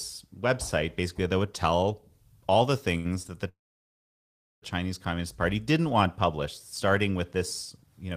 this website basically that would tell all the things that the Chinese Communist Party didn't want published, starting with this, you know,